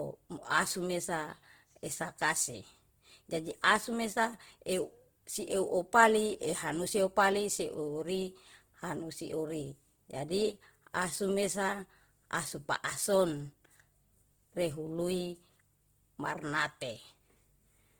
Lo mo ahsu mesa esakase jadi ahsu mesa eu siew opali ehanusiw pali siuri hanusi ori. Jadi ahsu mesa, ahsu pa ahson rehu lui marnate.